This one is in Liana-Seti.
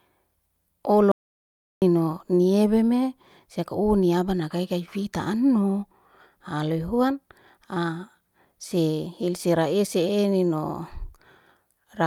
olok enino, ni ebeme sakauni ni abani kai kai fita anhu. Loy huan se hel sirai ese enino.